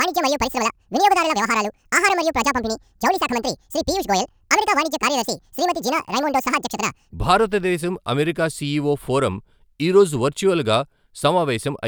వాణిజ్య మరియు పరిశ్రమల, వినియోగదారుల వ్యవహారాలు, ఆహారం మరియు ప్రజా పంపిణీ, జౌళి శాఖ మంత్రి శ్రీ పీయూష్ గోయల్, అమెరికా వాణిజ్య కార్యదర్శి శ్రీమతి జినా రైమోండో సహ అధ్యక్షతన భారతదేశం అమెరికా సీఈఓ ఫోరమ్ ఈరోజు వర్చువల్గా సమావేశం